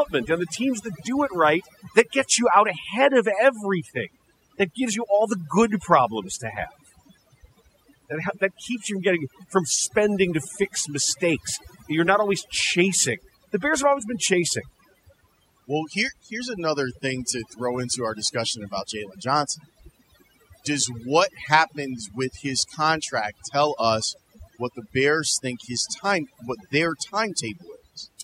and the teams that do it right that gets you out ahead of everything. That gives you all the good problems to have. That, that keeps you from getting from spending to fix mistakes. You're not always chasing. The Bears have always been chasing. Well, here here's another thing to throw into our discussion about Jaylon Johnson. Does what happens with his contract tell us what the Bears think his time, what their timetable is?